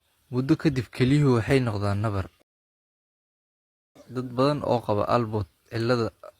Muddo ka dib, kelyuhu waxay noqdaan nabar, dad badan oo qaba Alport cilada